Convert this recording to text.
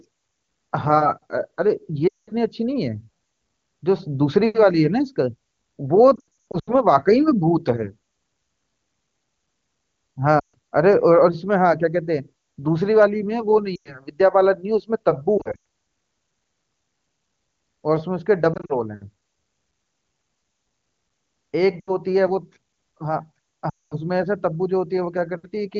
हाँ अ- अरे ये इतनी अच्छी नहीं है जो दूसरी वाली है ना इसका वो उसमें वाकई में भूत है हाँ अरे और, और इसमें हाँ क्या कहते हैं दूसरी वाली में वो नहीं विद्या बालन नहीं उसमें तब्बू है और उसमें उसके डबल रोल हैं एक होती है वो हाँ उसमें ऐसा तब्बू जो होती है वो क्या करती है